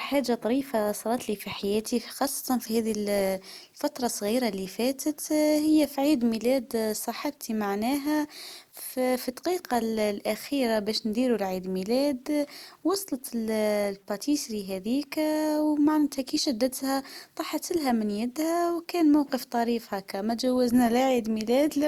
حاجه طريفة صارت لي في حياتي خاصةً في هذه الفتره لصغيره إللي فاتت هي في عيد ميلاد صاحبتي معناها في دقيقة الأخيره بش نديروا العيد ميلاد وصلت الباتيسري هذيك ومعندهكيش ادتها تحطلة من يدها وكان موقف طريف هكا ماتجوزنا العيد الميلاد